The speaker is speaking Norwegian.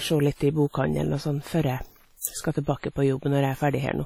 Sjå litt i bokhandelen og sånn, før jeg skal tilbake på jobb når jeg er ferdig her nå.